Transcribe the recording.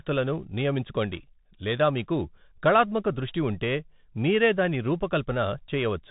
కర్తలను నియమించుకోండి లేదా మీకు కళాత్మక దృష్టి ఉంటే మీరే దాని రూపకల్పన చేయవచ్చు.